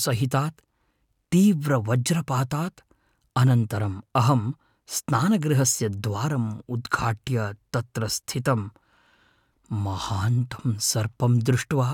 तीव्रवज्रपातात् अनन्तरं अहं स्नानगृहस्य द्वारं उद्घाट्य तत्र स्थितं महान्तं सर्पं दृष्ट्वा